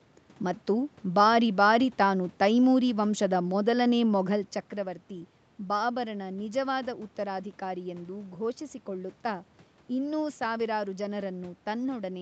ಮತ್ತು ಬಾರಿ ಬಾರಿ ತಾನು ತೈಮೂರಿ ವಂಶದ ಮೊದಲನೇ ಮೊಘಲ್ ಚಕ್ರವರ್ತಿ ಬಾಬರನ ನಿಜವಾದ ಉತ್ತರಾಧಿಕಾರಿಯೆಂದು ಘೋಷಿಸಿಕೊಳ್ಳುತ್ತ ಇನ್ನೂ ಸಾವಿರಾರು ಜನರನ್ನು ತನ್ನೊಡನೆ